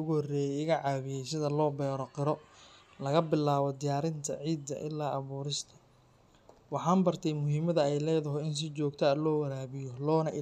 hore iga caawiyay sida loo beero qiro, laga bilaabo diyaarinta ciidda ilaa abuurista. Waxaan bartay muhiimadda ay leedahay in si joogto ah loo waraabiyo, loona